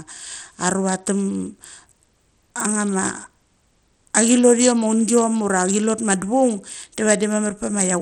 aruatham angama achilothom. Ura achilot ma duchoung da vadi mamar pama